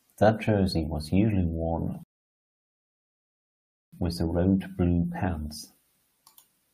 That jersey was usually worn with the road blue pants.